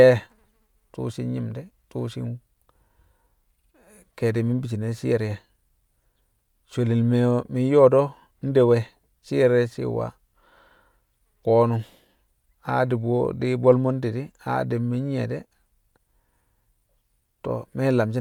ye̱ tṵṵ shi̱ nyi̱m de̱, tu̱u̱ shi̱ ke̱e̱du̱ mi̱ mbi shi̱ne̱ de̱ shi̱ ye̱r ye̱. Sholil me̱ o̱ mi̱ nyo̱o̱ do̱ nde we̱? Shi̱ ye̱r ye̱ cewa ko̱nṵng di̱ bi̱ we̱, di̱ bwe̱l mo̱ nde de̱, di̱ mi̱, mi̱ nyi̱ye̱ de̱. To̱, me̱ lamshi̱